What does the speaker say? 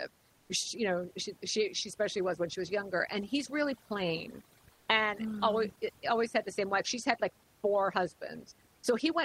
she, you know she, she she especially was when she was younger and he's really plain and mm. always eh, always had the same wife she's had like four husbands so he went